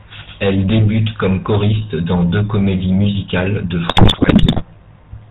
Elle débute comme choriste dans deux comédies musicales de François Guy.